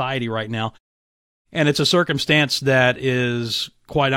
society right now. And it's a circumstance that is quite